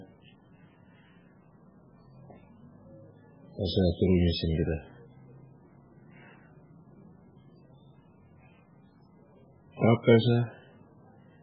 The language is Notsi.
Culture a trungli siin xida, ap culture